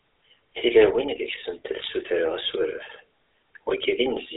tilawin deg-sent ad ssutreɣ asuref, wagi d inzi